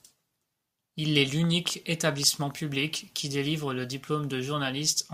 Il est l'unique établissement public qui délivre le diplôme de journaliste en